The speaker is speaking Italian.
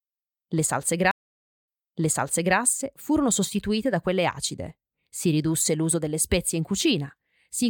Le salse grasse furono sostituite da quelle acide, si ridusse l'uso delle spezie in cucina, si